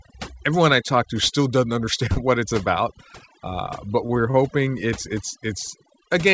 everyone I talk to still doesn't understand what it's about, uh, but we're hoping it's it's it's a game